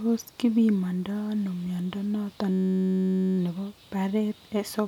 Tos kibimo ndo ano mnyondo noton nebo Barret